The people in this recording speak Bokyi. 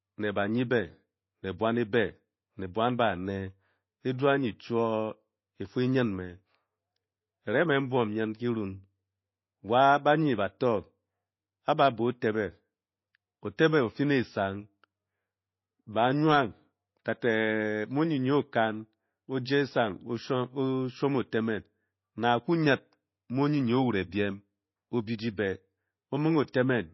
choob wa banye ba tor